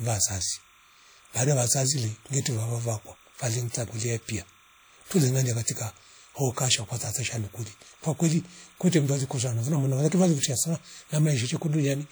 ngasasi baada wasasire ngete vava vakwa valinta kulia epia tulenganya katika hoka shakwatata tesha ndukule kwa kweli kute mzazi kushanavo na mula wetiva kulivtia sa na mraishisha kudiliani